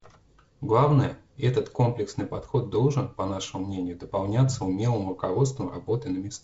Главное, этот комплексный подход должен, по нашему мнению, дополняться умелым руководством работой на местах.